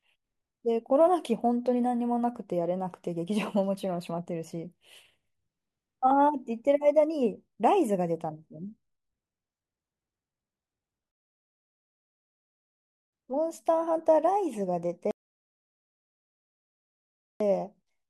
で、コロナ期本当に何もなくてやれなくて、劇場ももちろん閉まってるし、あーって言ってる間に、ライズが出たんですよね。モンスターハンターライズが出て、